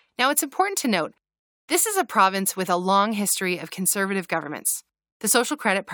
Now, it's important to note this is a province with a long history of conservative governments. The Social Credit